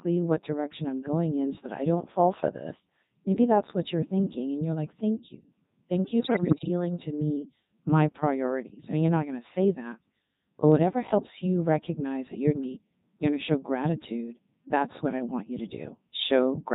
what direction I'm going in so that I don't fall for this. Maybe that's what you're thinking. And you're like, thank you. Thank you for revealing to me my priorities. I mean, you're not going to say that, but whatever helps you recognize that you're you're going to show gratitude. That's what I want you to do. Show